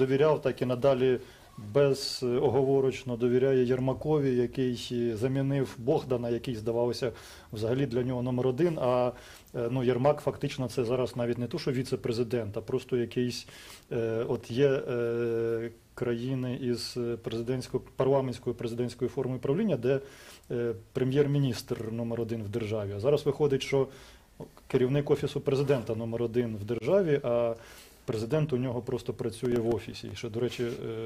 довіряв, так і надалі безоговорочно е, довіряє Єрмакові, який е, замінив Богдана, який здавалося взагалі для нього номер один. А Е, ну Єрмак фактично це зараз навіть не то, що віце-президент, а просто якийсь е, от є е, країни із президентською парламентською президентською формою правління, де прем'єр-міністр номер один в державі. А зараз виходить, що керівник офісу президента номер один в державі. а Президент у нього просто працює в офісі. І що, до речі, е,